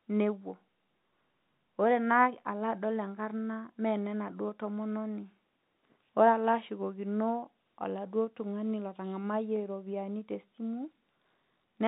nepuo, ore naa alo adol enkarna mee ene enanaduoo tomononi, ore alo ashukokino oladuo tung'ani otang'amayie iropiani te esimu,